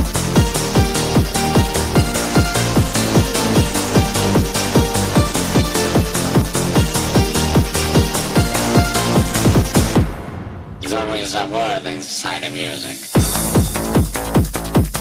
world inside of music.